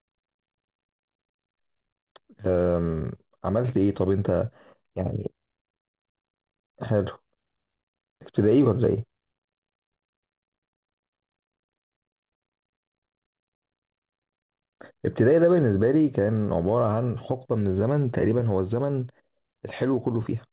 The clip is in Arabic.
أم، عملت إيه طب أنت يعني حلو ابتدائي ولا إيه؟ ابتدائي ده بالنسبة لي كان عبارة عن حقبة من الزمن تقريبا هو الزمن الحلو كله فيها